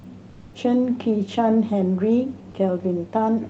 Chen Kezhan Henri Kelvin Tan